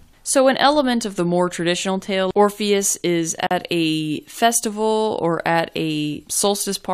So, an element of the more traditional tale, Orpheus is at a festival or at a solstice